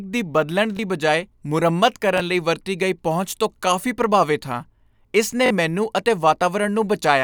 ਦੀ ਬਦਲਣ ਦੀ ਬਜਾਏ ਮੁਰੰਮਤ ਕਰਨ ਲਈ ਵਰਤੀ ਗਈ ਪਹੁੰਚ ਤੋਂ ਕਾਫ਼ੀ ਪ੍ਰਭਾਵਿਤ ਹਾਂ, ਇਸ ਨੇ ਮੈਨੂੰ ਅਤੇ ਵਾਤਾਵਰਨ ਨੂੰ ਬਚਾਇਆ।